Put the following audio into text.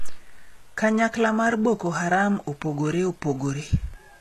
Kanyakla mar Boko Haram opogore opogore